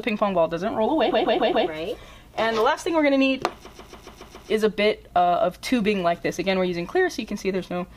ping pong ball doesn't roll away. Right. And the last thing we're gonna need is a bit uh, of tubing like this. Again, we're using clear so you can see there's no